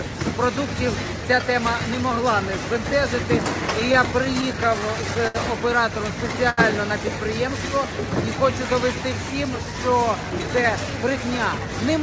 продуктів, ця тема не могла не збентежити. І я приїхав з оператором спеціально на підприємство і хочу довести всім, що це брехня.